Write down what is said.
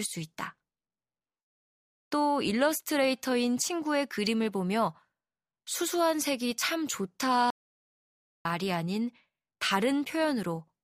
수 있다. 또 일러스트레이터인 친구의 그림을 보며 수수한 색이 참 좋다 말이 아닌 다른 표현으로